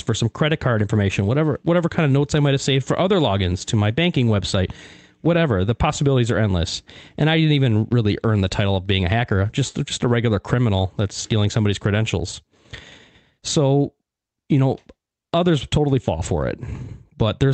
for some credit card information, whatever whatever kind of notes I might have saved for other logins to my banking website, whatever. The possibilities are endless, and I didn't even really earn the title of being a hacker, just just a regular criminal that's stealing somebody's credentials. So, you know, others totally fall for it. But there's